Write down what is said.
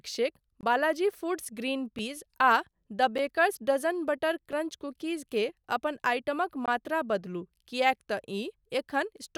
milkshake, Balaji foods green peas आ the baker's dozen butter crunch cookies के अपन आइटमक मात्रा बदलु किएक तँ ई एखन